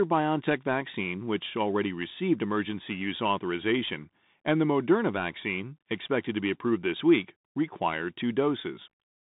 BioNTech vaccine, which already received emergency use authorization, and the Moderna vaccine, expected to be approved this week, require two doses.